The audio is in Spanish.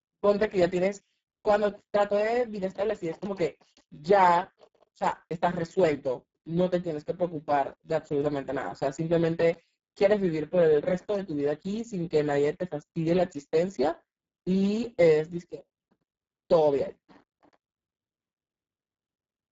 Ponte que ya tienes, cuando trato de vida establecida, es como que ya, o sea, estás resuelto, no te tienes que preocupar de absolutamente nada, o sea, simplemente quieres vivir por el resto de tu vida aquí sin que nadie te fastidie la existencia y es, dizque, todo bien.